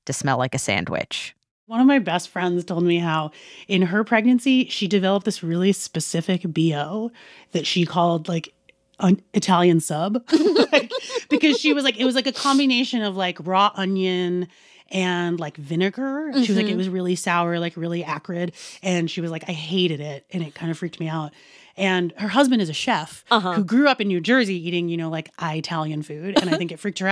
to smell like a sandwich. One of my best friends told me how in her pregnancy, she developed this really specific BO that she called like an Italian sub like, because she was like, it was like a combination of like raw onion and like vinegar. Mm-hmm. She was like, it mm-hmm. was really sour, like really acrid. And she was like, I hated it. And it kind of freaked me out. And her husband is a chef uh-huh. who grew up in New Jersey eating, you know, like Italian food. And I think it freaked her